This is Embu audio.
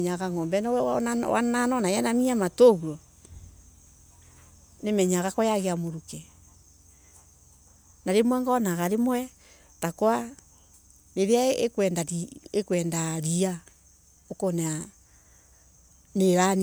ngombe ino kwayagia muruke na rimwe ngonaga takwa ikwenda ria ni arania